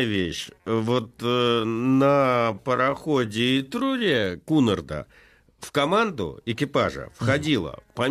вещь. Вот э, на пароходе Итрурия Кунарда в команду экипажа входила,